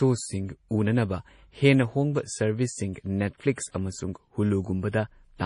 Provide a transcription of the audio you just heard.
ꯁꯤꯡ ꯎꯅꯅꯕ ꯍꯦꯟꯅ ꯍꯣꯡꯕ ꯁꯔꯚꯤꯁꯁꯤꯡ, ꯅꯦꯠꯐ꯭ꯂꯤꯛꯁ ꯑꯃꯁꯨꯡ ꯍꯨꯂꯨꯒꯨꯝꯕꯗ,